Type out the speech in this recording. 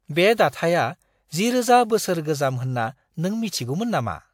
बे दाथाया 10000 बोसोर गोजाम होनना नों मिथिगौमोन नामा?